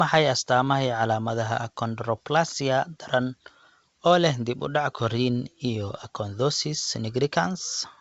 maxay astaamaha iyo calaamadaha achondroplasia daran oo leh dib u dhac korriin iyo acanthosis nigricans?